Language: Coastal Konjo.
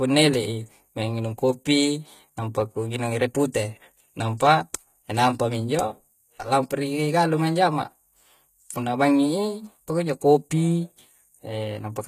Punna ele'i, maing nginung kopi, nampa kungnginung ere pute. Nampa, enampa minjo, a'lampa ri galunga anjama. Punna bangngi i, pakunjo, kopi, eenampa